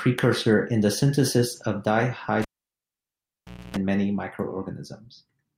precursor in the synthesis of dihydrofolic in many microorganisms.